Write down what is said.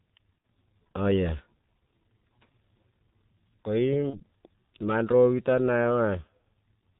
Lo ko i maro bi tan naima.